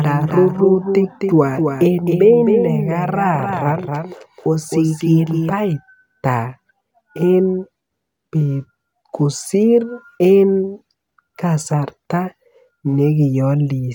kwalda rurutikwak en beit nekararan kosigen baita en bet kosir en kasarta nekialisie